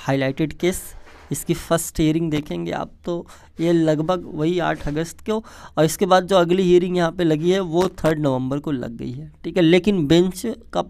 highlighted case इसकी first hearing देखेंगे आप तो ये लगभग वही आठ अगस्त को और इसके बाद जो अगली हियरिंग यहाँ पे लगी है वो थर्ड नवंबर को लग गई है ठीक है लेकिन बेंच का